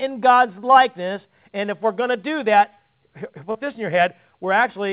in God's likeness. And if we're going to do that, put this in your head, we're actually